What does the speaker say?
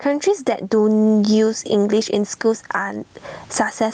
countries that do use English in schools are successful